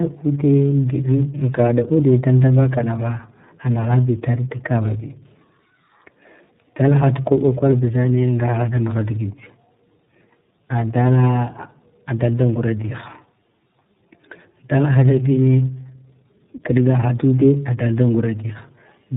ude ngig an ghada ude dalda vakanama a nigha bitar tigeabbabi ɗalkha ti koɓo kwal buzani ngaha da n igha digid bi aɓala adalda ngura diha dalha davi ne kidga da ude adaldangura diha